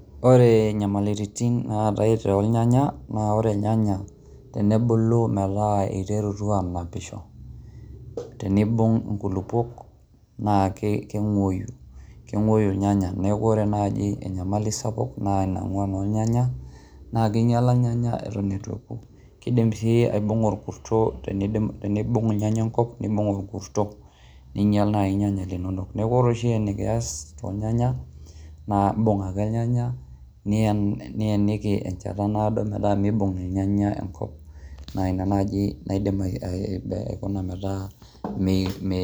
Ore nyamaliritin naatai tornyanya naake ore Irnyanya enebulu metaa iterutua aanapisho tenibung' inkulukuok naake keng'ueyu, keng'ueyu irnyanya. Neeku ore naaji enyamali sapuk naa ina ng'uan ornyanya naake inyala irnyanya iton itu eku, kidim sii aibung'a orkuto teni tenibung' irnyanya enkop nibung' orkuto ninyal naai irnyanya linonok. Neeku ore oshi enikias tornyanya, naake imbung' ake irnyanyak nieniki enjata naado metaa miibung' irnyaya enkop naa ina naaji naidim aikuna metaa